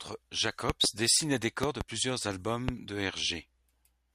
Jacobs dessine les décors de plusieurs albums de Hergé.